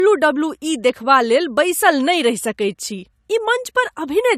W. E. देखबालेल बैसल नहि रहि सकैत छी। ई मञ्च पर अभिनय